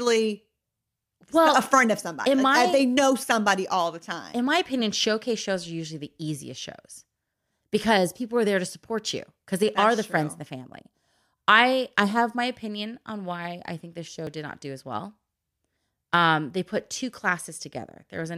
usually well, a friend of somebody. In my, they know somebody all the time. In my opinion, showcase shows are usually the easiest shows because people are there to support you because they That's are the true. friends and the family. I I have my opinion on why I think this show did not do as well. Um, they put two classes together. There was